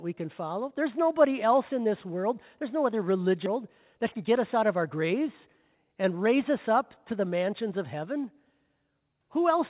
we can follow. There's nobody else in this world. There's no other religion world that can get us out of our graves and raise us up to the mansions of heaven. Who else